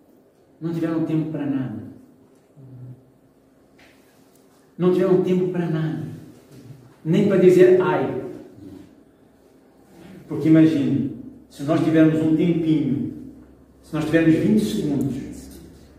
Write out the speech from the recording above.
não tiveram tempo para nada não tiveram tempo para nada, nem para dizer ai. Porque imagine, se nós tivermos um tempinho, se nós tivermos 20 segundos